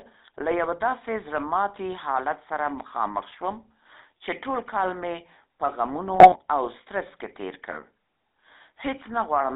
له یوه داسې زړه‌ماتي حالت سره مخامخ شوم چې ټول کال مې په غمونو او سترس کې تېر کړ. هېڅ نه غواړم